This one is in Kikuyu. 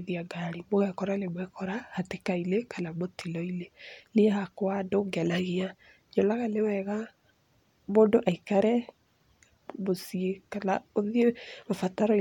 ngari ũgakora nĩ mwekora hatĩka-inĩ kana mũtino-inĩ. Niĩ hakwa ndũngenagia, nyonaga nĩ wega mũndũ aikare mũciĩ kana ũthiĩ mabataro-inĩ